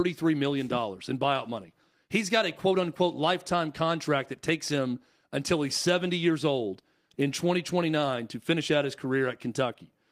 thirty-three million dollars in buyout money. He's got a quote unquote lifetime contract that takes him until he's 70 years old in 2029 to finish out his career at Kentucky.